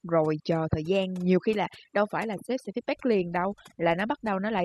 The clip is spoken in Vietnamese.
rồi chờ thời gian nhiều khi là đâu phải là sếp sẽ feedback liền đâu là nó bắt đầu nó lại